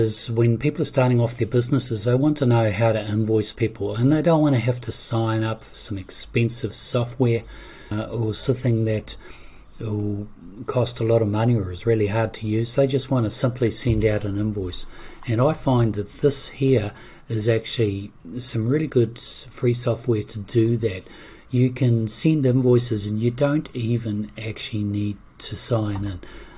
is when people are starting off their businesses, they want to know how to invoice people and they don't want to have to sign up for some expensive software uh, or something that will cost a lot of money or is really hard to use. They just want to simply send out an invoice. And I find that this here is actually some really good free software to do that you can send invoices and you don't even actually need to sign in.